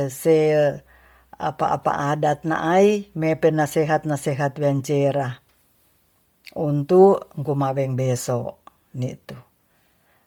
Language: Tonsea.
se apa-apa adat naai mepenasehat-nasehat wencera untuk kumaweng beso nitu